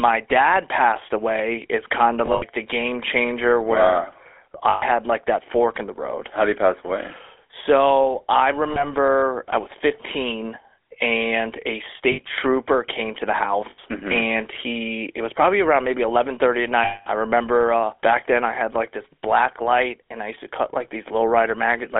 my dad passed away is kind of like the game changer where wow. I had like that fork in the road. How did he pass away? So I remember I was 15 and a state trooper came to the house mm-hmm. and he it was probably around maybe 11:30 at night. I remember uh, back then I had like this black light and I used to cut like these lowrider magnets.